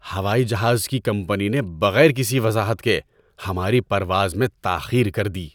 ہوائی جہاز کی کمپنی نے بغیر کسی وضاحت کے ہماری پرواز میں تاخیر کر دی۔